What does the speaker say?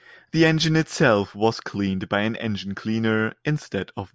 The engine itself was cleaned by an engine cleaner instead of